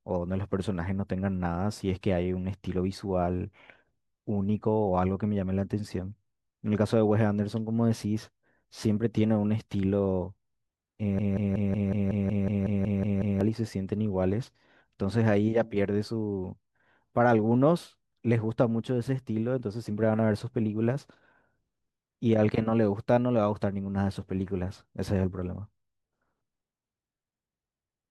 o donde los personajes no tengan nada, si es que hay un estilo visual único o algo que me llame la atención. En el caso de Wes Anderson, como decís, siempre tiene un estilo eh, y se sienten iguales, entonces ahí ya pierde su... Para algunos les gusta mucho ese estilo, entonces siempre van a ver sus películas y al que no le gusta no le va a gustar ninguna de sus películas, ese es el problema,